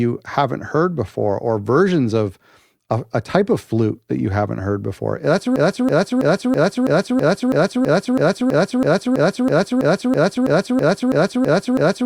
you haven't heard before or versions of a, a, type of flute that you haven't heard before, that's really